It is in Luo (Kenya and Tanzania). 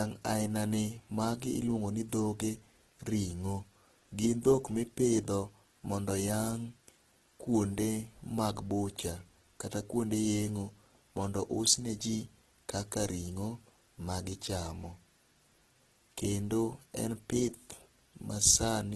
aina ni magi iuongo ne dhoge ringo, gin dhok mipidho mondo oyang' kuonde bucha kata kuonde yengo mondo ous ne ji kaka ringo magi chamo kendo en pith masani